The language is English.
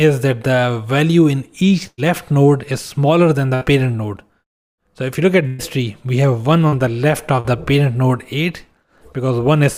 is that the value in each left node is smaller than the parent node. So if you look at this tree, we have 1 on the left of the parent node 8 because 1 is